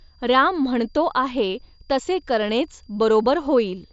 राम म्हणतो आहे तसे करणेच बरोबर होईल.